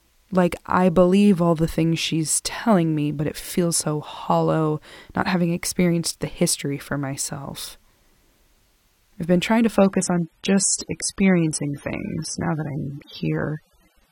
Like, I believe all the things she's telling me, but it feels so hollow, not having experienced the history for myself. I've been trying to focus on just experiencing things now that I'm here.